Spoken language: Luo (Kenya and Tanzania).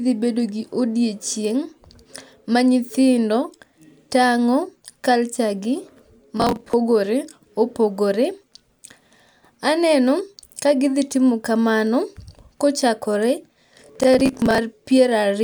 gidhibedo gi odiochieng' ma nyithindo tang'o culture gi maopogore opogore. Aneno kagidhi timo kamano kochakore tarik mar pierariyo